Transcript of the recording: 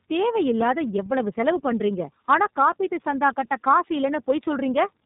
தேவையில்லாத எவ்வளவு செலவு பண்றீங்க. ஆனா காப்பீட்டு சந்தா கட்ட காசு இல்லனு பொய் சொல்றீங்க.